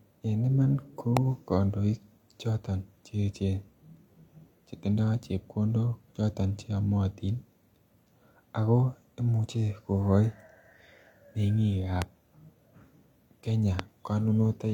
en iman, ko kandoik choton che echen che tindai chepkondok choton che yamatin. Kora imuchi kokachi meng'iik ap Kenya konunoichotok